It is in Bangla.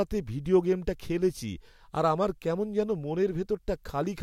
ভিডিও গেমটা খেলেছি আর আমার কেমন যেন মনের ভিতরটা খালি